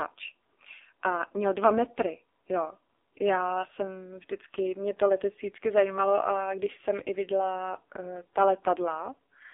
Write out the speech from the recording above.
A měl dva metry, jo. Já jsem vždycky, mě to letectví vždycky zajímalo a když jsem i viděla uh, ta letadla,